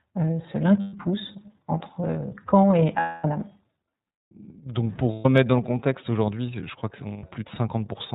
euh, ce lin qui pousse entre Caen et Amsterdam. Donc pour remettre dans le contexte, aujourd'hui, je crois qu'on plus de 50%